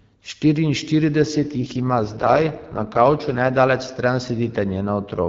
Štiriinštirideset jih ima zdaj, na kavču nedaleč stran sedita njena